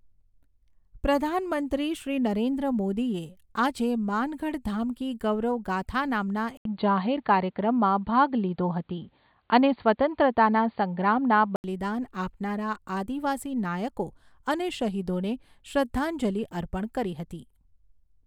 પ્રધાનમંત્રી શ્રી નરેન્દ્ર મોદીએ આજે માનગઢધામ કી ગૌરવ ગાથા નામના એક જાહેર કાર્યક્રમમાં ભાગ લીધો હતો અને સ્વતંત્રતાના સંગ્રામના બલિદાન આપનારા આદિવાસી નાયકો અને શહીદોને શ્રદ્ધાંજલિ અર્પણ કરી હતી.